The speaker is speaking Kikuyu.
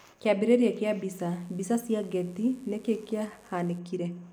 Kĩambĩrĩria kĩa mbica, Mbica cia Getty, nĩkĩ kiahanĩkire?